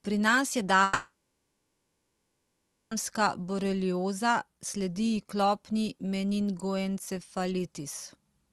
Pri nas je daleč lajmska borelioza, sledi ji klopni meningoencefalitis.